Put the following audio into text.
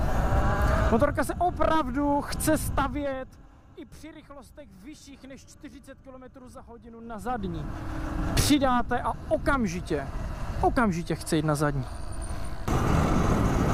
Motorka se opravdu chce stavět i při rychlostech vyšších než 40 km za hodinu na zadní. Přidáte a okamžitě, okamžitě chce jít na zadní.